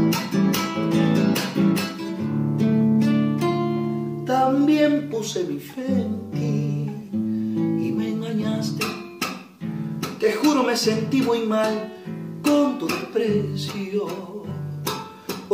puse mi fe en ti y me engañaste. Te juro me sentí muy mal con tu depresión